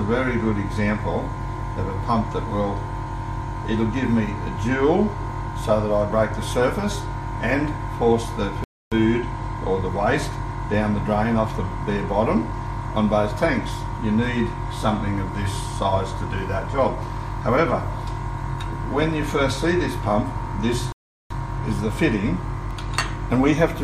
very good example of a pump that will, it'll give me a dual so that I break the surface and force the food or the waste down the drain off the, bare bottom on both tanks. You need something of this size to do that job. However, when you first see this pump, this is the fitting, and we have to